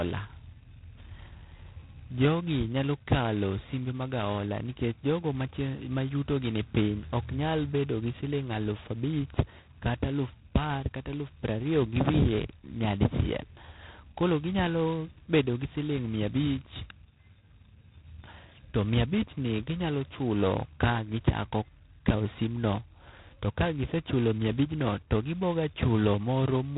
Jogi nyalo kalo simbe mag aola nikech jogo mach ma yutogi ni piny ok nyal bedo gi siling' alufabich, kata aluf apar kata aluf prariyo gi wiye nyadi chiel. Koro ginyalo bedo gi siling' miabich. To miabich ni ginyalo chulo ka gichako kawo sim no. To ka gisechulo mia abijno to giboga chulo moro